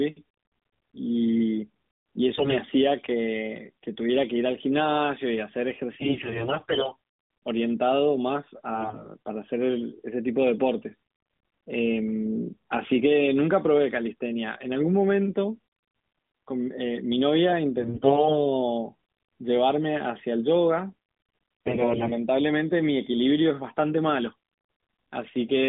y, y eso me hacía que, que tuviera que ir al gimnasio y hacer ejercicios y demás, pero orientado más a, para hacer el- ese tipo de deportes. Eh, así que nunca probé calistenia. En algún momento con- eh, mi novia intentó llevarme hacia el yoga, pero lamentablemente mi equilibrio es bastante malo. Así